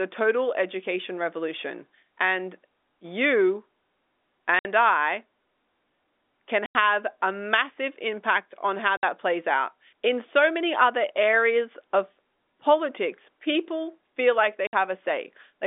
a total education revolution. And you and I can have a massive impact on how that plays out. In so many other areas of politics, people feel like they have a say. They